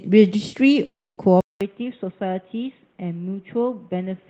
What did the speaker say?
Registry Co operative Societies and Mutual Benefit